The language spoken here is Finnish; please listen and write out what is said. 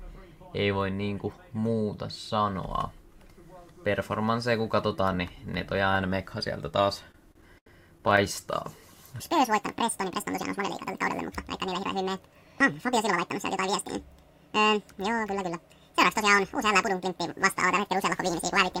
Ei voi niinku muuta sanoa. Performanseja kun katsotaan, niin toi aina Mekha sieltä taas paistaa. Spurs voittanut niin Preston tosiaan nousi liikaa tälle kaudelle, mutta vaikka niille ei hirveän hyvin mene. Ah, Fabio Silva laittanut sieltä jotain viestiä. Öö, joo, kyllä, kyllä. Seuraavaksi tosiaan on UCL ja Pudun Klimtti vastaava tällä hetkellä usein lahko viimeisiä, kun hävittiin Bayernille.